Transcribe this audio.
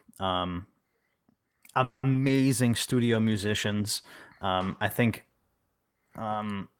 um, amazing studio musicians. Um, I think um,